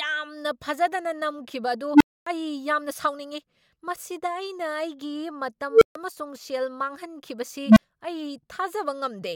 ꯌꯥꯝꯅ ꯐꯖꯗꯅ ꯅꯝꯈꯤꯕ ꯑꯗꯨ ꯑꯩ ꯌꯥꯝꯅ ꯁꯥꯎꯅꯤꯡꯢ꯫ ꯃꯁꯤꯗ ꯑꯩꯅ ꯑꯩꯒꯤ ꯃꯇꯝ ꯑꯃꯁꯨꯡ ꯁꯦꯜ ꯃꯥꯡꯍꯟꯈꯤꯕꯁꯤ ꯑꯩ ꯊꯥꯖꯕ ꯉꯝꯗꯦ꯫